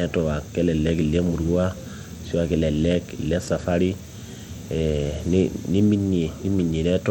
cs]network kelelek ilo emurua ashua kelelek ilo esafari eh niminie network